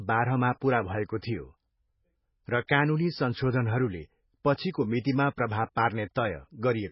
बाह्रमा पुरा भएको थियो र कानुनी संशोधनहरूले पछिको मितिमा प्रभाव पार्ने तय गरिएको